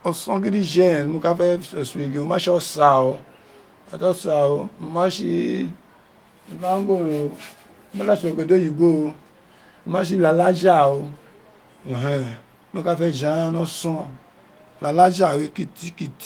oson gidife nyo ka fe eso egin, io ma tse osa o o ma tse ima go o, o ma da tse oge deyibo o. o ma tse clalaja e di mo ka fi je agha ni oson lalaja we kitikiti